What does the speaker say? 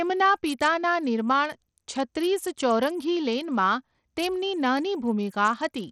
તેમના પિતાના નિર્માણ છત્રીસ ચૌરંઘી લેનમાં તેમની નાની ભૂમિકા હતી.